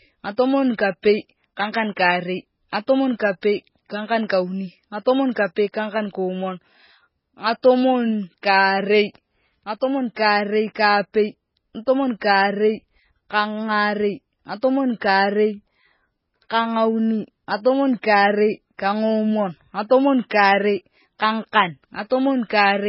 ngatomwon karei ngakan kauni ngatomwon